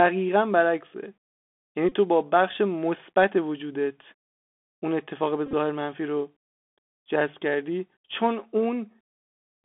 دقیقا برعکسه یعنی تو با بخش مثبت وجودت اون اتفاق به ظاهر منفی رو جذب کردی چون اون